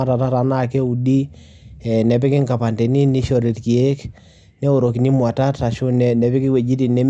naake eeudi, ee nepiki inkipandeni nishori irkeek, neorokini imuatat ashu nepiki iwojitin